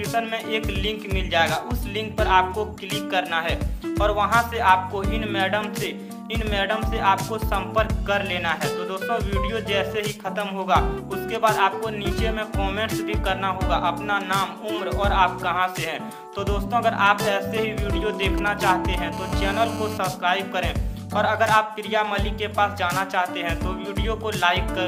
description में एक link मिल जाएगा उस लिंक पर आपको क्लिक करना है और वहाँ से आपको इन मैडम से इन मैडम से आपको संपर्क कर लेना है तो दोस्तों वीडियो जैसे ही ख़त्म होगा उसके बाद आपको नीचे में कमेंट्स भी करना होगा अपना नाम उम्र और आप कहाँ से हैं तो दोस्तों अगर आप ऐसे ही वीडियो देखना चाहते हैं तो चैनल को सब्सक्राइब करें और अगर आप प्रिया मलिक के पास जाना चाहते हैं तो वीडियो को लाइक